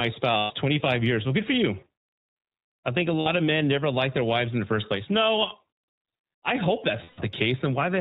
my spouse 25 years. Well, good for you. I think a lot of men never like their wives in the first place. No, I hope that's the case. Then why the